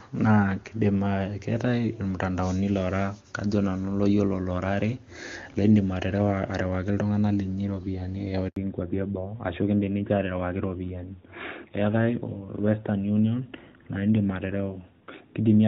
keetae irmtandauni lora kajo nanu layiolo ora are laidim aterea arewaki ltunganak linyi ropiyani itii nkwapi eboo arashu kirewakini eetae western union na kidimi